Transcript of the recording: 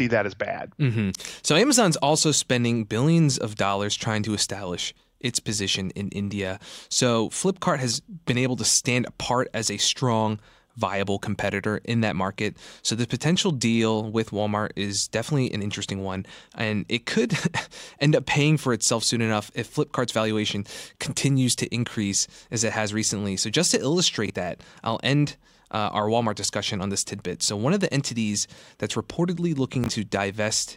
that as bad. Mm-hmm. So Amazon's also spending billions of dollars trying to establish its position in India. So Flipkart has been able to stand apart as a strong viable competitor in that market. So the potential deal with Walmart is definitely an interesting one, and it could end up paying for itself soon enough if Flipkart's valuation continues to increase as it has recently. So just to illustrate that, I'll end. Uh, our Walmart discussion on this tidbit. So, one of the entities that's reportedly looking to divest